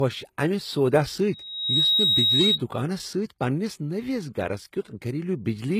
خوش امہ سودا سۭتۍ یس مےٚ بجلی دکانس سۭتۍ پننس نٔوس گرس کیُتھ گھریلو بجلی